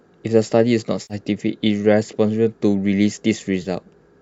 if the study is not scientific irresponsible to release these results